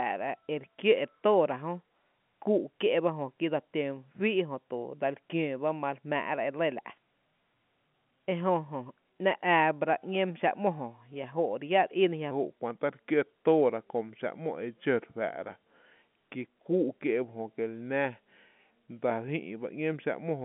fara e re kió’ re tóóra jö kúú’ kié’ bajö kí dsa tǿǿ mý fíí’ jö tú dsel kiǿǿ ba ma re jmⱥⱥ’ra e lɇ la’ e jö jö, ‘náá’ re ⱥⱥ ba ra ‘ñéé mý xⱥ’ ‘mo jö, a jia’ jó’ re lla re íná, jia’ jóó kuanta re kió re tóóra kö mý xáá’ ´mo e dxó re fáá’ra, kí kúú kié’ ba ejö kie’ la náá re jï’ ba ‘ñé mý xáá’ ‘mo